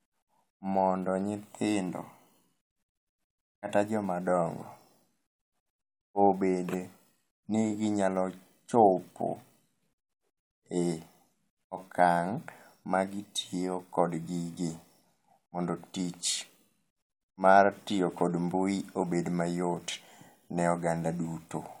mondo nyithindo kata joma dongo obede ni nyalo chopo e okang ma gitiyo kod gigi mondo tich mar tiyo kod mbui obed mayot ne ogand aduto